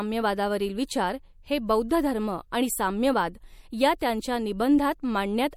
साम्यवादावरील विचार हे बौद्धधर्म आणि साम्यवाद या त्यांच्या निबंधात मांडण्यात